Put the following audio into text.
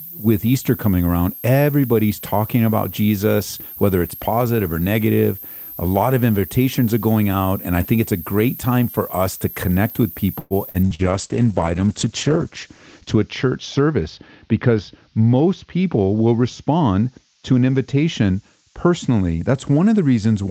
with Easter coming around, everybody's talking about Jesus, whether it's positive or negative. A lot of invitations are going out, and I think it's a great time for us to connect with people and just invite them to church to a church service because most people will respond to an invitation personally. That's one of the reasons